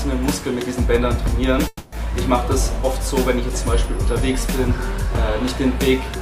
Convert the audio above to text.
Muskel mit diesen Bändern trainieren. Ich mache das oft so, wenn ich jetzt zum Beispiel unterwegs bin, äh, nicht den Weg